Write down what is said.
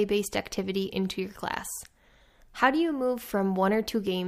based activity into your class. How do you move from one or two games